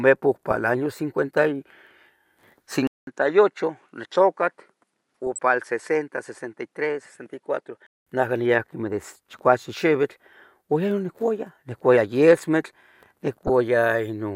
ipan in año cincuenta y ocho, onitlucat, Pal sesenta, sesenta y tres, sesenta y cuatro neja quemeh de chicuasen xeuitl oyehua oniccuaya yetzmetl, niccuaya inon